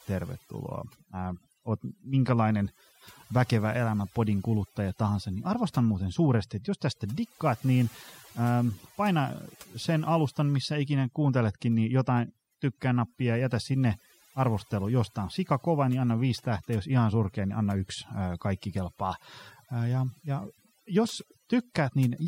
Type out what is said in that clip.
tervetuloa. Äh, oot minkälainen väkevä elämä podin kuluttaja tahansa, niin arvostan muuten suuresti, että jos tästä dikkaat, niin ähm, paina sen alustan, missä ikinä kuunteletkin, niin jotain tykkää nappia, jätä sinne arvostelu. Jos tämä on sika kova, niin anna viisi tähteä, jos ihan surkea, niin anna yksi, äh, kaikki kelpaa. Äh, ja, ja jos tykkäät, niin